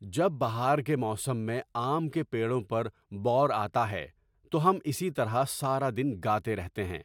جب بہار کے موسم میں آم کے پیڑوں پر بَور آتاہے تو ہم اسی طرح سارا دن گاتے رہتےہیں.